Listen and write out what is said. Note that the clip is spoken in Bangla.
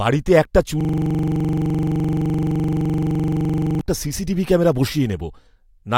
বাড়িতে একটা চুরিই একটা সিসিটিভি ক্যামেরা বসিয়ে নেবো।